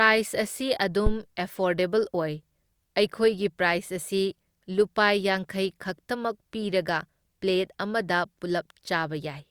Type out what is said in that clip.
Price ꯑꯁꯤ ꯑꯗꯨꯝ affordable ꯑꯣꯢ, ꯑꯩꯈꯣꯏꯒꯤ ꯄ꯭ꯔꯥꯏꯁ ꯑꯁꯤ ꯂꯨꯄꯥ ꯌꯥꯡꯈꯩ ꯈꯛꯇꯃꯛ ꯄꯤꯔꯒ ꯄ꯭ꯂꯦꯠ ꯑꯃꯗ ꯄꯨꯜꯂꯞ ꯆꯥꯕ ꯌꯥꯏ꯫